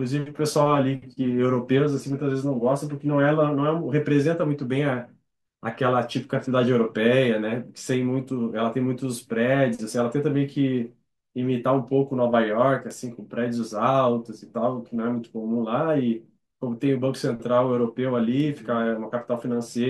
Inclusive, o pessoal ali que europeus assim muitas vezes não gosta porque não ela não é- um, representa muito bem a, aquela típica cidade europeia, né? Que sem muito, ela tem muitos prédios, assim, ela tenta meio que imitar um pouco Nova York, assim, com prédios altos e tal, que não é muito comum lá e como tem o Banco Central Europeu ali, fica é uma capital financeira